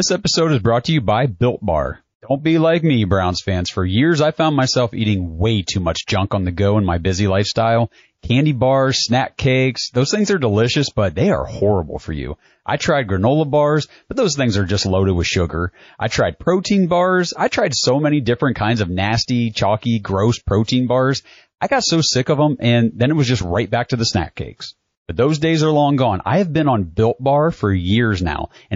This episode is brought to you by Built Bar. Don't be like me, Browns fans. For years, I found myself eating way too much junk on the go in my busy lifestyle. Candy bars, snack cakes, those things are delicious, but they are horrible for you. I tried granola bars, but those things are just loaded with sugar. I tried protein bars. I tried so many different kinds of nasty, chalky, gross protein bars. I got so sick of them, and then it was just right back to the snack cakes. But those days are long gone. I have been on Built Bar for years now. And